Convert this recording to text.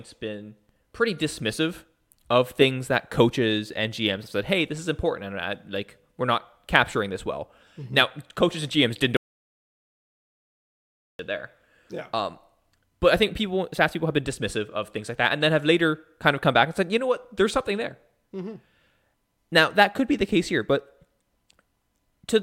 been pretty dismissive of things that coaches and GMs have said, hey, this is important and uh, like we're not capturing this well. Mm-hmm. Now, coaches and GMs didn't did there. Yeah. Um, but I think people, SaaS people, have been dismissive of things like that, and then have later kind of come back and said, you know what, there's something there. Mm-hmm. Now that could be the case here, but to